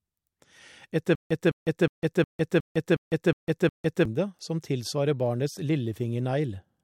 Etter mengde som tilsvarer barnets lillefingernegl.